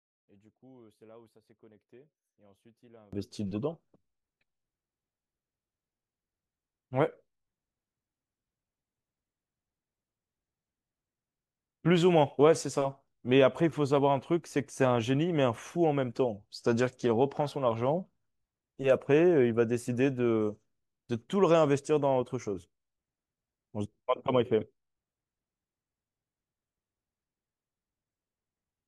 Et du coup, euh, c'est là où ça s'est connecté et ensuite il a investi dedans. Ouais, plus ou moins. Ouais, c'est ça. Mais après, il faut savoir un truc, c'est que c'est un génie, mais un fou en même temps. C'est-à-dire qu'il reprend son argent. Et après, euh, il va décider de, de tout le réinvestir dans autre chose. On se demande comment il fait.